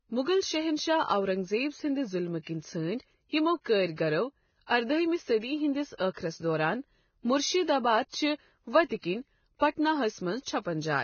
مغل شَہنٛشاہ، اورنٛگ زیب سٕنٛدِ ظُلمہِ کِنۍ ژھٲنڈۍ یِمو کٲرِگَرو اردٔہِمہِ صٔدی ہِنٛدِس ٲخرس دوران مُرشِداباد چہِ وَتہِ کِنۍ پٹناہس منٛز چھپن جاے۔